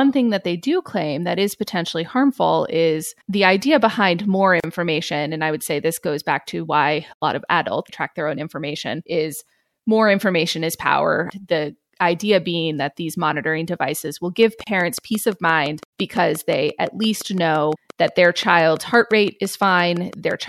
thing that they do claim that is potentially harmful is the idea behind more information. And I would say this goes back to why a lot of adults track their own information is more information is power. The idea being that these monitoring devices will give parents peace of mind because they at least know that their child's heart rate is fine, their